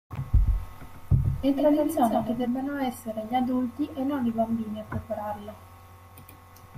È tradizione che debbano essere gli adulti e non i bambini a prepararlo.